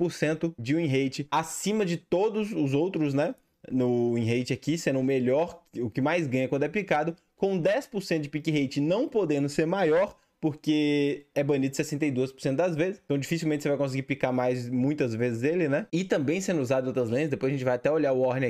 de win rate, acima de todos os outros, né? No win rate aqui, sendo o melhor, o que mais ganha quando é picado, com 10% de pick rate não podendo ser maior porque é banido 62% das vezes. Então dificilmente você vai conseguir picar mais muitas vezes ele, né? E também sendo usado outras lentes, depois a gente vai até olhar o Warner